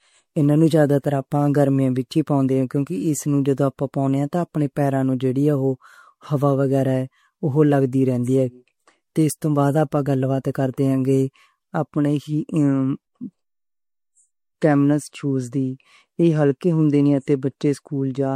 اینہاں نوں زیادہ تر آپا گرمی وچ پاؤندے آں کیونکہ ایس وچ پیر نوں ہوا لگدی رہندی اے۔ تے ایہ توں بعد آپا گل کردے آں اپنے ہی کامن شوز دی، ایہ ہلکے ہوندے نیں، ایہ بچے سکول جان